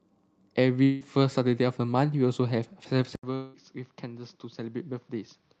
every first Saturday of the month we also have several cakes with candles to celebrate birthdays